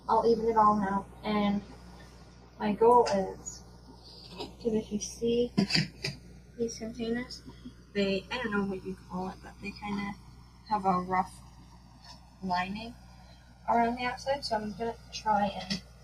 I'll even it all out and my goal is so that if you see these containers, they I don't know what you call it, but they kind of have a rough lining around the outside. So I'm gonna try and